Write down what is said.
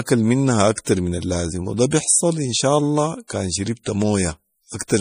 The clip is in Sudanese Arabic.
اكل منها اكتر من اللازم وده بيحصل انشاالله كان شربت مويه اكتر